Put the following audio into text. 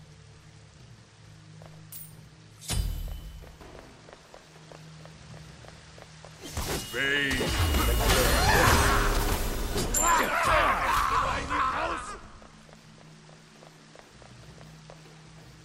Bane!